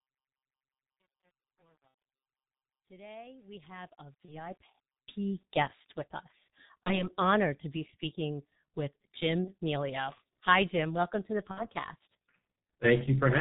career, business, or life. Today, we have a VIP guest with us. honored to be speaking with Jim Milio. Hi, Jim. Welcome to the podcast. Thank you for